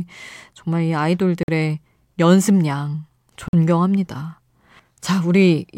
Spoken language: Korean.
정말 이 아이돌들의 연습량 존경합니다. 자, 우리